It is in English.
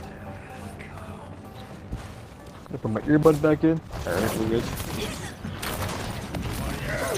Gonna put my earbud back in. Alright, we're good.